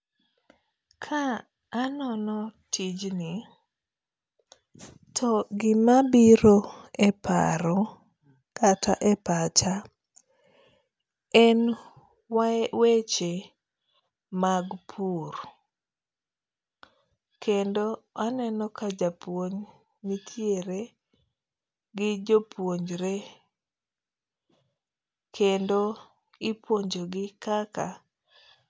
Ka anono tijni to gima biro e paro kata e pacha en weche mag pur. Kendo aneno ka japuonj nitiere gi jopuonjre kendo ipuonjo gi kaka